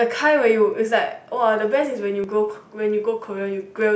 the kind when you is like !wow! the best is when you go when you go Korean you grill